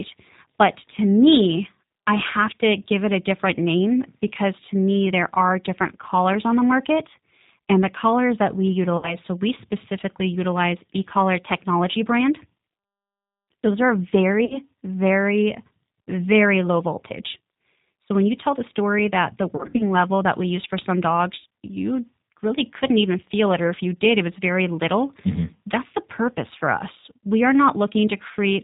right? But to me, I have to give it a different name because to me, there are different collars on the market and the collars that we utilize. So we specifically utilize e-collar Technology brand. Those are very, very, very low voltage. So when you tell the story that the working level that we use for some dogs, you really couldn't even feel it, or if you did, it was very little. Mm-hmm. That's the purpose for us. We are not looking to create